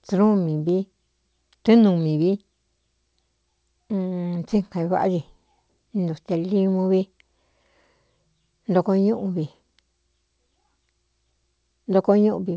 srú mi vi tɨꞌnu mi vitsínga i váꞌá di ntutelimu vi ntoko ñꞌvi ntoko ñúꞌu vi